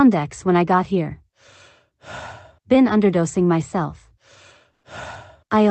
Klondex when I got here. Been underdosing myself. I